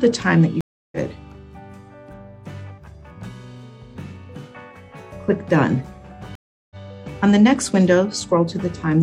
the time that you started. click Done. On the next window, scroll to the time